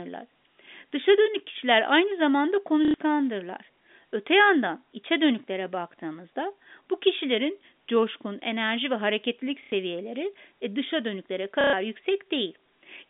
Dışa dönük kişiler aynı zamanda konuşkandırlar. Öte yandan içe dönüklere baktığımızda bu kişilerin coşkun, enerji ve hareketlilik seviyeleri e, dışa dönüklere kadar yüksek değil.